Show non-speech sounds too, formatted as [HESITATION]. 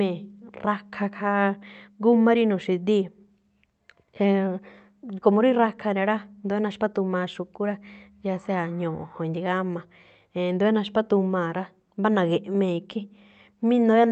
rakha khaa gúmá rí nu̱xi̱díi̱. Este̱e̱, como rí rakha ne̱ rá, ndo̱ó naxpát [HESITATION] aa xu̱kú rá, ya sea ño̱jo̱n, i̱ndi̱gaꞌma̱ꞌ. Éndo̱ó naxpát [HESITATION] aa̱ rá, mbá na̱gi̱ꞌmee̱ ikhín, mínu rá